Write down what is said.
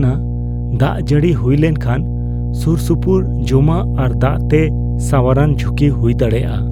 ᱫᱟᱜ ᱡᱟᱹᱲᱤ ᱦᱩᱭ ᱞᱮᱱᱠᱷᱟᱱ ᱥᱩᱨᱼᱥᱩᱯᱩᱨ ᱡᱚᱢᱟᱜ ᱟᱨ ᱫᱟᱜ ᱛᱮ ᱥᱟᱶᱟᱨᱟᱱ ᱡᱷᱩᱠᱤ ᱦᱩᱭ ᱫᱟᱲᱮᱭᱟᱜᱼᱟ ᱾